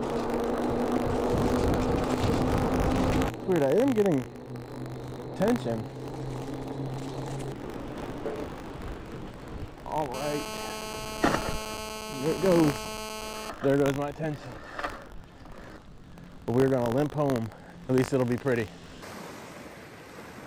It's weird, I am getting tension. All right. There it goes. There goes my attention. But we're gonna limp home. At least it'll be pretty.